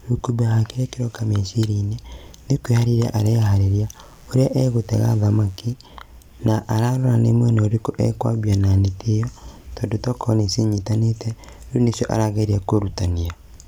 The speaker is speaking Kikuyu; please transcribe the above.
kĩroka meciria-inĩ, nĩ kwĩharĩria areharĩria, ũrĩa agũtega thamaki, na ararorania mwena ũrĩkũ ekwambia na neti ĩyo, tondũ tokorwo nĩ cinyitanĩte, rĩu nĩcio arageria kũrutania.